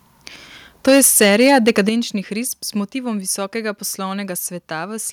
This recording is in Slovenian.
To je serija dekadenčnih risb z motivom visokega poslovnega sveta v